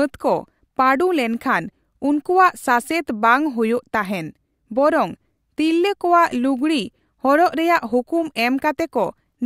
ᱯᱷᱟᱹᱫᱽ ᱠᱚ ᱯᱟᱹᱰᱩ ᱞᱮᱱᱠᱷᱟᱱ ᱩᱱᱠᱩᱭᱟᱜ ᱥᱟᱥᱮᱛ ᱵᱟᱝ ᱦᱳᱭᱳᱜ ᱛᱟᱸᱦᱮᱜ, ᱵᱚᱨᱚᱝ ᱛᱤᱨᱞᱟᱹ ᱠᱚᱣᱟᱜ ᱞᱩᱜᱽᱲᱤ ᱦᱚᱨᱚᱜ ᱨᱮᱭᱟᱜ ᱦᱩᱠᱩᱢ ᱮᱢ ᱠᱟᱛᱮ ᱠᱚ